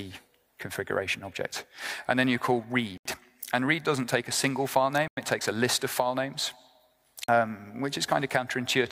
configuration object. And then you call read. And read doesn't take a single file name, it takes a list of file names, um, which is kind of counterintuitive